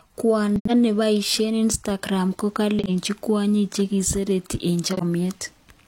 Kwando nepaishen Instagram kokalachi kwanyik chekiserete eng chamiet